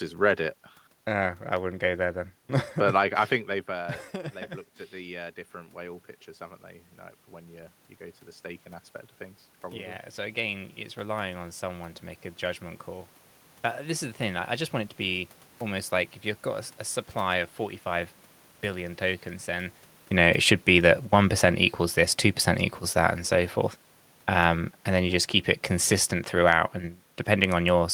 is Reddit. Uh, I wouldn't go there then. but like, I think they've uh, they've looked at the uh, different whale pictures, haven't they? You know, for when you you go to the staking aspect of things, probably. Yeah. So again, it's relying on someone to make a judgment call. Uh, this is the thing. I just want it to be almost like if you've got a, a supply of forty-five billion tokens, then you know it should be that one percent equals this, two percent equals that, and so forth um, and then you just keep it consistent throughout. And depending on your